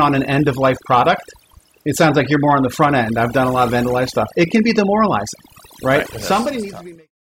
on an end of life product, it sounds like you're more on the front end. I've done a lot of end of life stuff. It can be demoralizing, right? right Somebody needs tough. to be making